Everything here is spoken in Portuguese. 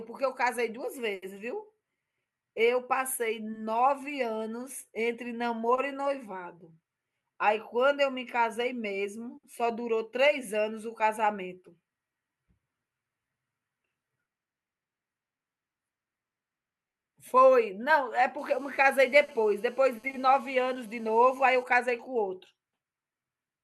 porque eu casei 2 vezes, viu. Eu passei 9 anos entre namoro e noivado. Aí quando eu me casei mesmo, só durou 3 anos o casamento. Foi, não, é porque eu me casei depois, depois de nove anos de novo, aí eu casei com outro.